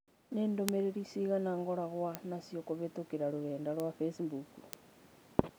Nĩ ndũmĩrĩri ciigana ngoragwo naciokũhītũkīra rũrenda rũa facebook?